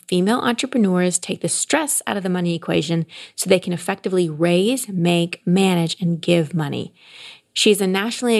female entrepreneurs take the stress out of the money equation so they can effectively raise, make, manage, and give money. She's a nationally